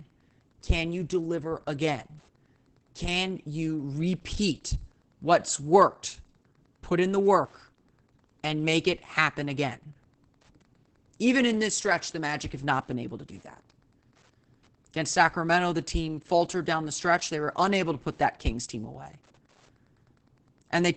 Can you deliver again? Can you repeat what's worked, put in the work, and make it happen again? Even in this stretch, the Magic have not been able to do that. Against Sacramento, the team faltered down the stretch. They were unable to put that Kings team away. And they